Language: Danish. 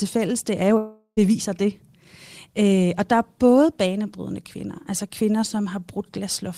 til fælles, det er jo, beviser det. Øh, og der er både banebrydende kvinder, altså kvinder, som har brudt glaslofter